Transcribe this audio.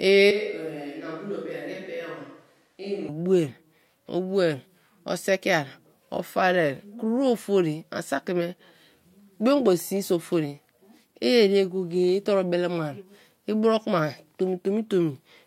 inambulo pi anga i pi ba, i ru bue, o bue, o sikia, ofaria, kruru ofori an saki me, biogbon si so-ofori, i eri ya-go-go-e i torubelena, i bro kma tomi tomi,